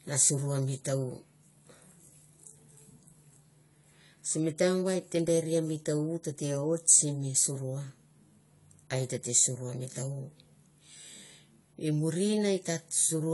na saru ian mi ta- u simi taim va etet deri mi ta- u tete oit simi sarua mi ta- u. eta saru mi ta- u. I murim eta saru